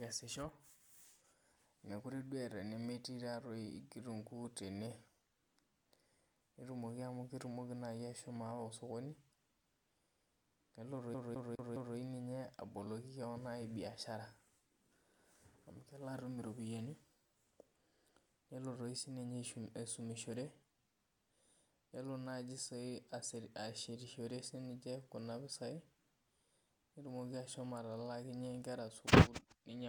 mekute eeta enemetii kitunguu tene netumoki amu kidim ashomo ayawa osokoni nelo toi ninye aboloki keon biashara amu kelo atum iropiyiani nelo aisumiahore nelo ashietishore kuna pisai petumoki ashomo ainyangakinye nkera